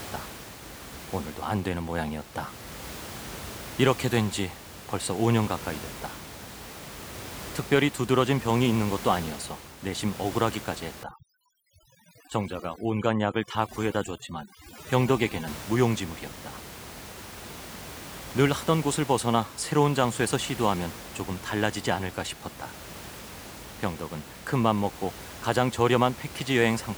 오늘도 안 되는 모양이었다. 이렇게 된 지 벌써 5년 가까이 됐다. 특별히 두드러진 병이 있는 것도 아니어서 내심 억울하기까지 했다. 정자가 온갖 약을 다 구해다 줬지만 병덕에게는 무용지물이었다. 늘 하던 곳을 벗어나 새로운 장소에서 시도하면 조금 달라지지 않을까 싶었다. 병덕은 큰맘 먹고 가장 저렴한 패키지 여행